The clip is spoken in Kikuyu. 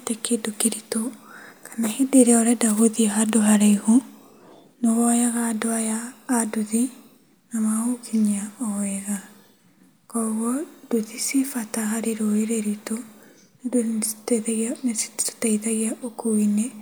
kĩndũ kĩritũ kana hĩndĩ ĩrĩa ũrenda gũthiĩ handũ haraihu, nĩwoyaga andũ aya a nduthi na magagũkinyia o wega. Kuogwo, nduthi cibata harĩ rũrĩrĩ ruitũ ũndũ nicitũteithagia, nicitũteithagia ũkui-inĩ